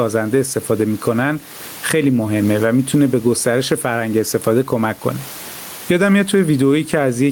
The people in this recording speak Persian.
سازنده استفاده میکنن خیلی مهمه و میتونه به گسترش فرهنگ استفاده کمک کنه. یادم میاد توی ویدئویی که از یکی